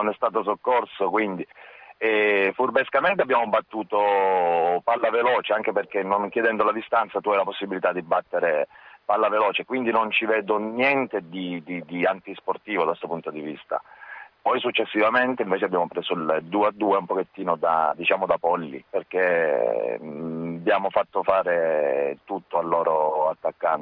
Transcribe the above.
è stato soccorso, quindi e furbescamente abbiamo battuto palla veloce, anche perché non chiedendo la distanza tu hai la possibilità di battere palla veloce, quindi non ci vedo niente di, di, di antisportivo da questo punto di vista. Poi successivamente invece abbiamo preso il 2 a 2 un pochettino da, diciamo, da polli perché abbiamo fatto fare tutto al loro attaccante,